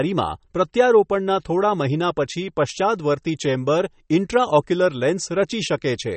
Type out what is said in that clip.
પ્રત્યારોપણના થોડા મહિના પછી પશ્ચાદવર્તી ચેમ્બર ઇન્ટ્રાઓક્યુલર લેન્સ રચી શકે છે.